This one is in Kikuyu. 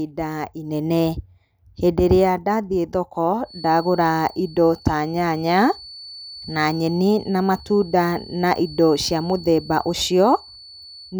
ihinda inene. Hĩndĩ ĩrĩa ndathiĩ thoko ndagũra indo ta nyanya, na nyeni, na matunda na indo cia mũthemba ũcio,